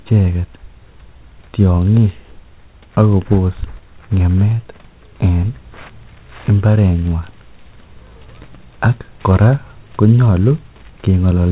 icheket tiongik ak kobos ngemet en imbarenywan ak kora konyolu kengololchi